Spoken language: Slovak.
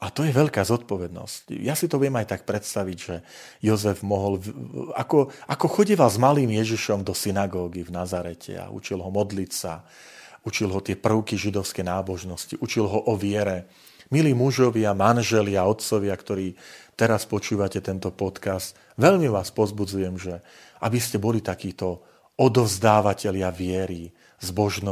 a to je veľká zodpovednosť. Ja si to viem aj tak predstaviť, že Jozef mohol, ako, ako chodeval s malým Ježišom do synagógy v Nazarete a učil ho modliť sa, učil ho tie prvky židovskej nábožnosti, učil ho o viere. Milí mužovia, manželi a otcovia, ktorí teraz počúvate tento podcast, veľmi vás pozbudzujem, že aby ste boli takíto odovzdávateľia viery, zbožnosti